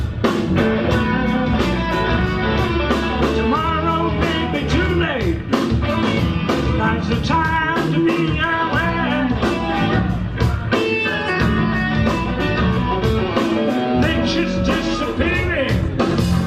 Tomorrow may be too late Now's the time